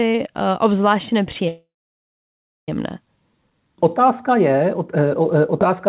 obzvlášť nepříjemné. Otázka je, otázka